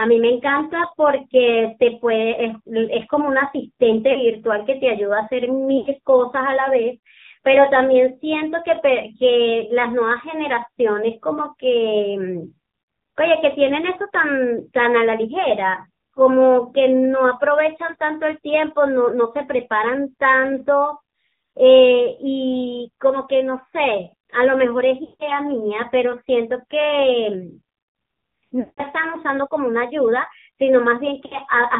A mí me encanta porque te puede, es, es como un asistente virtual que te ayuda a hacer mil cosas a la vez, pero también siento que, pe- que las nuevas generaciones como que, mm, oye, que tienen eso tan, tan a la ligera, como que no aprovechan tanto el tiempo, no, no se preparan tanto. Eh, y como que no sé, a lo mejor es idea mía, pero siento que mm, no están usando como una ayuda, sino más bien que ha-